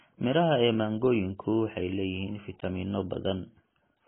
Midhaha ee mangooyinku waxay leeyihiin fiitamiinno badan.